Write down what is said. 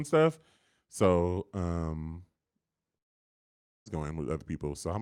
stuff so um going with other people. So I'm